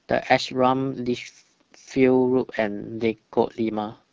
The Ashram Lichfield Road and Lengkok Lima